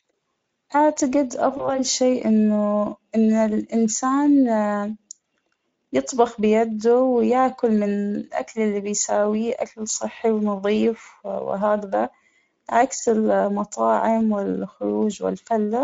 أعتقد أفضل شى إنه أن الإنسان يطبخ بيده وياكل من الأكل اللى بيسويه أكل صحى ونظيف وهكذا ، عكس المطاعم والخروج والفلة